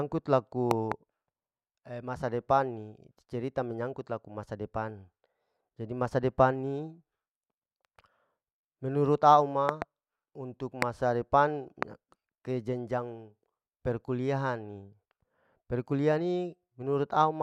laku e masa depan ni cerita menyangkut laku masa depan, jadi masa depan ni, menurut au ma, untuk masa depan kejenjang perkulian ni, perkulian ni menurut au